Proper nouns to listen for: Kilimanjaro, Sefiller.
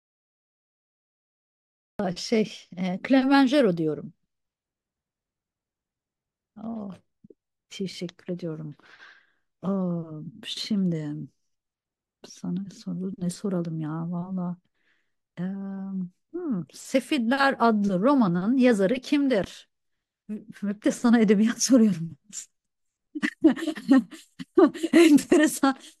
Valla şey, e, Kilimanjaro diyorum. Oh, teşekkür ediyorum. Oh, şimdi sana soru ne soralım ya valla. Em, hmm, Sefiller adlı romanın yazarı kimdir? Hep de sana edebiyat soruyorum. Enteresan.